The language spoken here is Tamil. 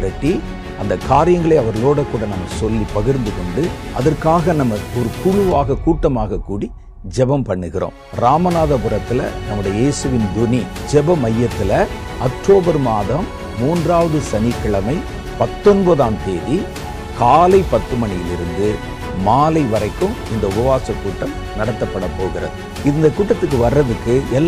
திரட்டி அந்த காரியங்களை அவர்களோட கூட நம்ம சொல்லி பகிர்ந்து கொண்டு அதற்காக நம்ம ஒரு குழுவாக கூட்டமாக கூடி ஜெபம் பண்ணுகிறோம் ராமநாதபுரத்தில் நம்முடைய இயேசுவின் துனி ஜெப மையத்தில் அக்டோபர் மாதம் மூன்றாவது சனிக்கிழமை பத்தொன்பதாம் தேதி காலை பத்து மணியிலிருந்து மாலை வரைக்கும் இந்த உபவாச கூட்டம் நடத்தப்பட போகிறது இந்த கூட்டத்துக்கு வர்றதுக்கு